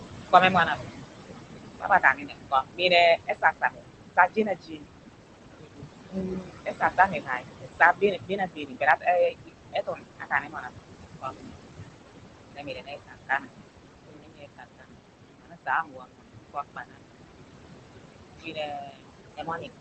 Nkomo emon abbe gba abbe adan-mme nkom, mmene esa-sa abbe, nsa jeni ajeni abbe gud asasai nni vai, nsa bena-bene but eh eduniadan emon abbe nkum mme irem-irene eka-kana, ndeme nne yene irene eka-kana, urene asam mme onor, udot gba-nna ugumu ushineh emon ikpa,